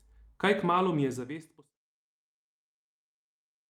Kaj kmalu mi je zavest posrkalo v tolmun globokega niča.